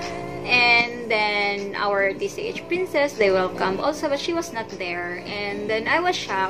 and then our TCH princess they welcomed also but she was not there and then I was shocked